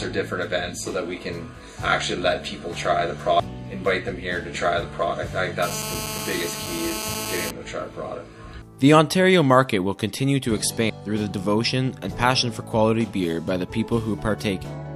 different events so that we can actually let people try the product invite them here to try the product. I think that's the biggest key is just getting them to try the product. The Ontario market will continue to expand through the devotion and passion for quality beer by the people who partake